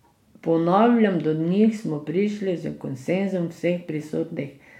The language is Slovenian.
Ponavljam, do njih smo prišli s konsenzom vseh prisotnih!